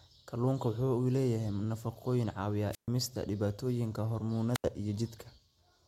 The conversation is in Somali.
Kalluunku waxa uu leeyahay nafaqooyin caawiya dhimista dhibaatooyinka hormoonnada ee jidhka.